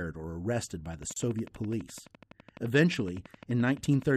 or arrested by the Soviet police. Eventually, in